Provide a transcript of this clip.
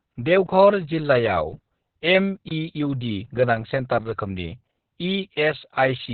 देवघर जिल्लायाव एम.इ.इउ.डी. गोनां सेन्टार रोखोमजों इ.एस.आइ.सि.